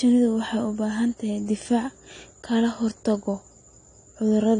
Shinnidu waxay u baahan tahay difaac ka hortagga cudurrada.